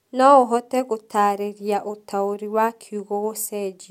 no ũhote gũtaarĩria ũtaũri wa kiugo gũcenjia